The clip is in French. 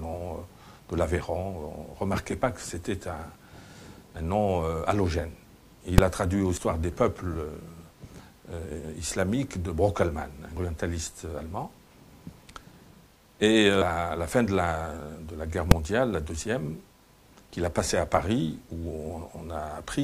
nom euh, de l'Aveyron, on ne remarquait pas que c'était un, nom halogène. il a traduit aussi l'histoire des peuples islamiques de Brockelmann, un orientaliste allemand. Et euh, la, fin de la, de guerre mondiale, la deuxième, qu'il a passé à Paris, où on, a appris